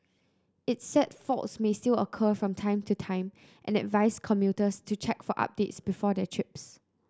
it said faults may still occur from time to time and advised commuters to check for updates before their trips